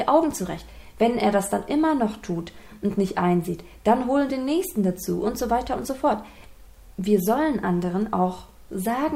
Augen zurecht. Wenn er das dann immer noch tut und nicht einsieht, dann holen den Nächsten dazu und so weiter und so fort. Wir sollen anderen auch sagen,